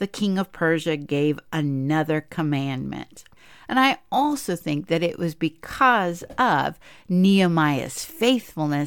the king of Persia gave another commandment. And I also think that it was because of Nehemiah's faithfulness